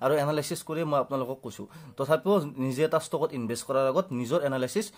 আৰু এনালাইচিছ কৰি মই আপোনালোকক কৈছোঁ তথাপিও নিজে এটা ষ্টকত ইনভেষ্ট কৰাৰ আগত নিজৰ এনালাইচিছ